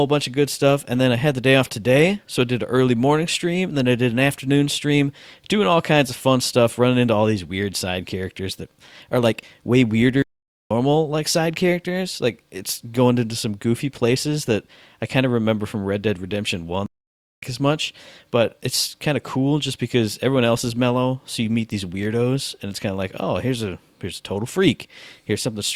bunch of good stuff and then i had the day off today so i did an early morning stream and then i did an afternoon stream doing all kinds of fun stuff running into all these weird side characters that are like way weirder normal like side characters like it's going into some goofy places that i kind of remember from red dead redemption 1 as much but it's kind of cool just because everyone else is mellow so you meet these weirdos and it's kind of like oh here's a here's a total freak here's something